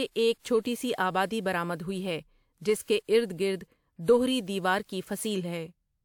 ایک چھوٹی سی آبادی برآمد ہوئی ہے جس کے ارد گرد دہری دیوار کی فصیل ہے ۔